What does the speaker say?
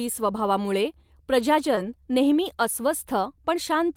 स्वभावामुळे प्रजाजन नेहमी अस्वस्थ पण शांत